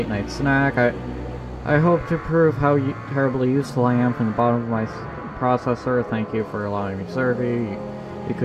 night snack. I, I hope to prove how terribly useful I am from the bottom of my processor. Thank you for allowing me to serve you. you. you could